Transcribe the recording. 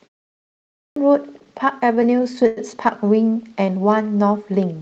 Stagmont Road Park Avenue Suites Park Wing and one North Link